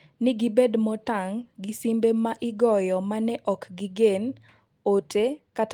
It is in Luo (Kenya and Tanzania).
ni gibed motang' gi simbe ma igoyo ma ne ok gigen, ote, kata